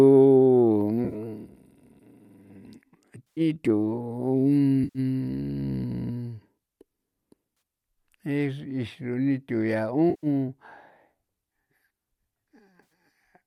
thu kexreen di'in thu yaa nu